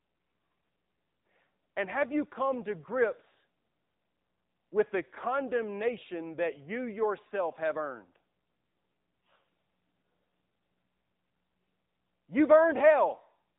And have you come to grips with the condemnation that you yourself have earned? You've earned hell.